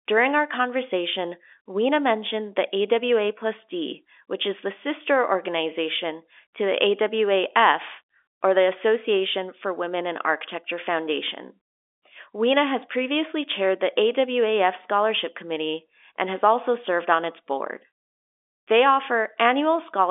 During our conversation, Weena mentioned the AWA plus D, which is the sister organization to the AWAF, or the Association for Women in Architecture Foundation. Weena has previously chaired the AWAF Scholarship Committee and has also served on its board. They offer annual